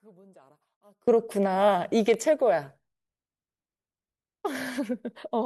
그거 뭔지 알아. 아, 그렇구나. 이게 최고야.